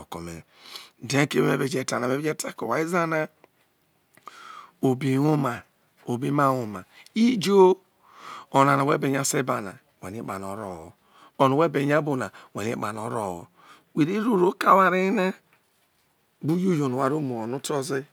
kome eta na me be je ta ke owai ezo na obe wo obe ma woma onana we be nya se ba na wo ri epeno oro ho ono we be na bru na we rie̱ epano oru ho were roro ka oware yena gbe uyo no wa ro mu ho oto ze